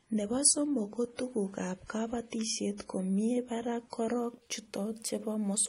Nebo somok ko tuguk ab kabatishet ko mie barak korok chutok chebo